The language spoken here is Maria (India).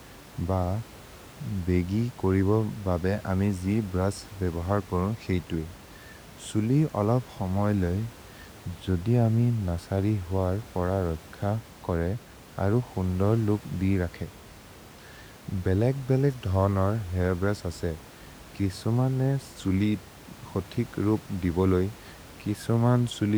ब बेगि कोरिबो बबे अमे जि ब्रुश् बेबहर् करोन् क्सेइतु ए। सुलि अलप् हमैले, जोदि अमे नसरि हुअर् पर रख कोरे अरु हुन्दर् लूक् दि रखे। भेलेक्-बेलेक् धनर् हैर्ब्रुश् असे, किसोमने सुलि होतिक् रुप् दि बोले किसोमने सुलि